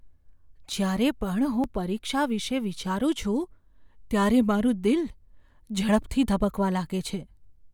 જ્યારે પણ હું પરીક્ષા વિશે વિચારું છું ત્યારે મારું દિલ ઝડપથી ધબકવા લાગે છે.